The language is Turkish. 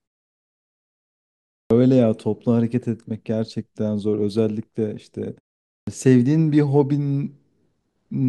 Öyle ya toplu hareket etmek gerçekten zor. Özellikle işte hani sevdiğin bir hobini